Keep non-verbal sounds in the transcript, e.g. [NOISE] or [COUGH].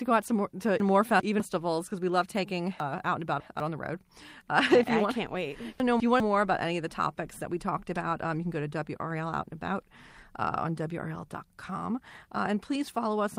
to go out some more to even more festivals because we love taking uh, out and about on the road. [LAUGHS] Uh, if you I want, can't wait. If you want to know more about any of the topics that we talked about, um, you can go to WRAL Out and About. Uh, on WRAL.com. Uh, and please follow us